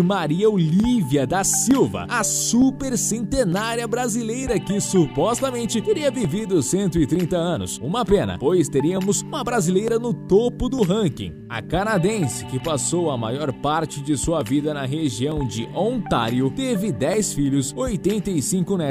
Maria Olívia da Silva, a supercentenária brasileira que supostamente teria vivido 130 anos anos. Uma pena, pois teríamos uma brasileira no topo do ranking. A canadense, que passou a maior parte de sua vida na região de Ontário, teve 10 filhos, 85